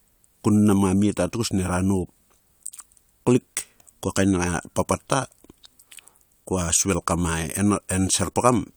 kun mnam amie ta tgus nera noup. Klik kokaen a papat ta. kua svil kama enserpgam